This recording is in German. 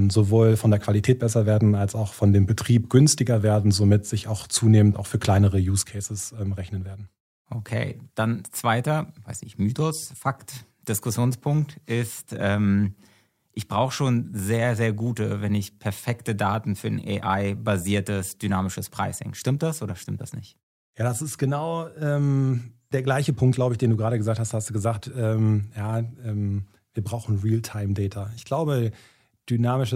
sowohl von der Qualität besser werden als auch von dem Betrieb günstiger werden, somit sich auch zunehmend auch für kleinere Use Cases ähm, rechnen werden. Okay, dann zweiter, weiß nicht, Mythos, Fakt, Diskussionspunkt ist, ähm, ich brauche schon sehr, sehr gute, wenn nicht perfekte Daten für ein AI-basiertes dynamisches Pricing. Stimmt das oder stimmt das nicht? Ja, das ist genau ähm, der gleiche Punkt, glaube ich, den du gerade gesagt hast. Hast du gesagt, ähm, ja, ähm, wir brauchen Real-Time-Data. Ich glaube, dynamisches